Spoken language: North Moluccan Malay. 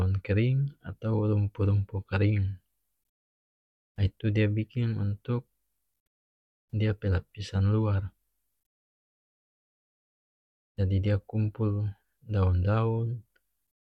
daun kering atau rumpu rumpu karing itu dia bikin untuk dia pe lapisan luar jadi dia kumpul daun daun